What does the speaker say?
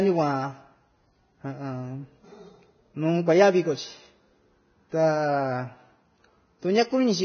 yukuan nuu kuayaꞌa viko‑chi ta tuñakuñi‑chi